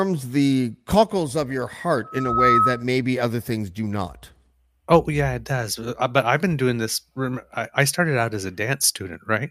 the cockles of your heart in a way that maybe other things do not. Oh yeah, it does. Uh, but I've been doing this. I started out as a dance student, right?